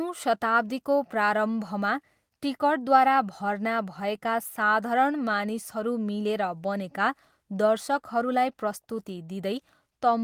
शताब्दीको प्रारम्भमा टिकटद्वारा भर्ना भएका साधारण मानिसहरू मिलेर बनेका दर्शकहरूलाई प्रस्तुति दिँदै